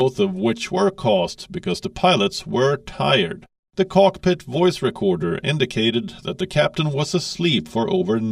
both of which were caused because the pilots were tired. The cockpit voice recorder indicated that the captain was asleep for over